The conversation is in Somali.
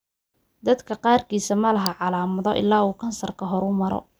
Dadka qaarkiis ma laha calaamado ilaa uu kansarku horumaro.